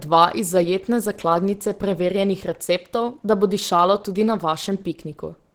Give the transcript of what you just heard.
dva iz zajetne zakladnice preverjenih receptov, da bo dišalo tudi na vašem pikniku.